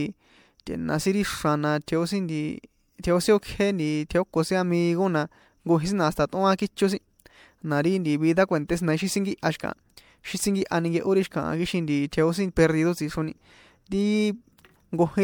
tꞌe̱na sin ri ixra̱n na tjeó sin tjeó sin ókjé tjejóko sin amigo na jnkojin sin na hasta tꞌóan kícho sin na ri nti vida kue̱nté sin na ixi sínkiha xikaha xi sínkiha ninkehó xikaha kixin tjejó sin perdido tsixroni ti nkojín